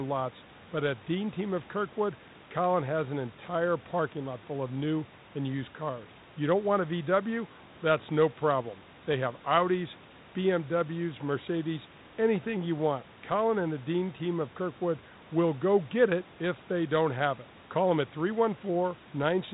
lots, but at Dean Team of Kirkwood, Colin has an entire parking lot full of new and used cars. You don't want a VW? That's no problem. They have Audis. BMWs, Mercedes, anything you want. Colin and the Dean team of Kirkwood will go get it if they don't have it. Call them at 314